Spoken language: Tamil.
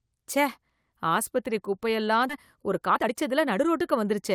ச்சே, ஆஸ்பத்திரி குப்பையெல்லாம் ஒரு காத்து அடிச்சதுல நடுரோட்டுக்கு வந்துருச்சே.